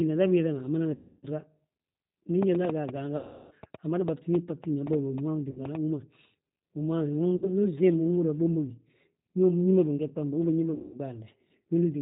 gíni nda abiiŧina amadana besirra, ndi njalla aga a gangi Amada batini bbati bommu, wi ma tíngana hú ma, uman, ndu usiim, unhúri yaa mbombogi, ñómmu ñi mee binge bommu, uben, ñi mee binɓaande. Wilu